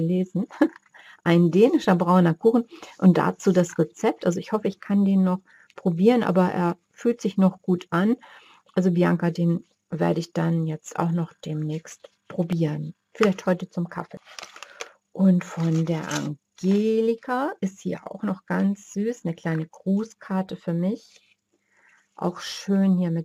gelesen. ein dänischer brauner Kuchen und dazu das Rezept. Also ich hoffe, ich kann den noch probieren, aber er fühlt sich noch gut an. Also Bianca, den werde ich dann jetzt auch noch demnächst probieren. Vielleicht heute zum Kaffee. Und von der Angelika ist hier auch noch ganz süß, eine kleine Grußkarte für mich. Auch schön hier mit